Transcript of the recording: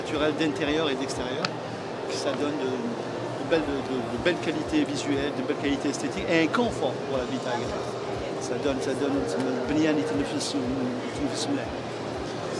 naturels d'intérieur et d'extérieur, ça donne euh, belles, de, de belles qualités visuelles, de belles qualités esthétiques et un confort pour l'habitat ça donne ça donne بنيان يتنفس يتنفس مليح